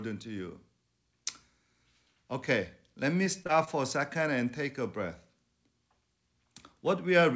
to you. Okay, let me stop for a second and take a breath. What we are